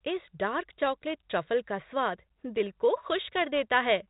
इस dark chocolate truffle का स्वाद दिल को खुश कर देता है।